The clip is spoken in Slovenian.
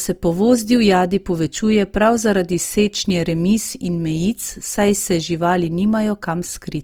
se povoz divjadi povečuje prav zaradi sečnje remiz in mejic, saj se živali nimajo kam skriti.